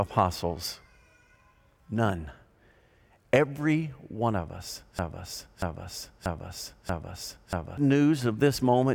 apostles. None. Every one of us news of this moment